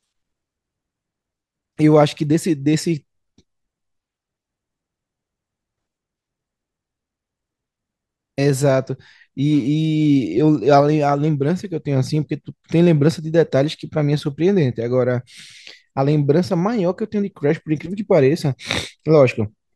Eu acho que desse, desse, exato. E, e eu, a, lem- a lembrança que eu tenho assim, porque tu tem lembrança de detalhes que pra mim é surpreendente. Agora, a lembrança maior que eu tenho de Crash, por incrível que pareça, lógico,